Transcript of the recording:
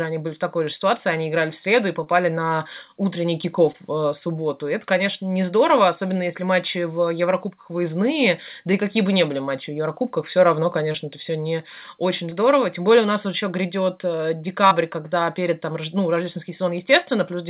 они были в такой же ситуации, они играли в среду и попали на утренний киков в э, субботу. И это, конечно, не здорово, особенно если матчи в Еврокубках выездные, да и какие бы ни были матчи в Еврокубках, все равно, конечно, это все не очень здорово. Тем более у нас еще грядет э, декабрь, когда перед там, ну, рождественский сезон, естественно, плюс в